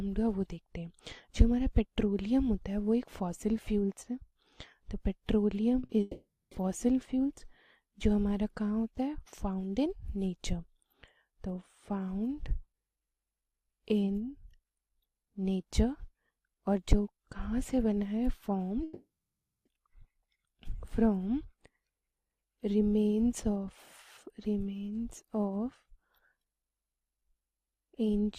हुआ वो देखते हैं जो हमारा पेट्रोलियम होता है वो एक फॉसिल फ्यूल्स है तो पेट्रोलियम फॉसिल फ्यूल्स जो हमारा कहाँ होता है फाउंड इन नेचर तो फाउंड इन नेचर और जो कहाँ से बना है formed from remains of remains of